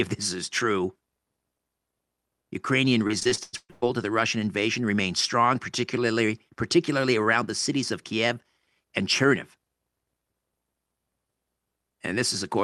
of this is true. Ukrainian resistance, we're told, to the Russian invasion remains strong, particularly, particularly around the cities of Kiev and Chernihiv. And this is according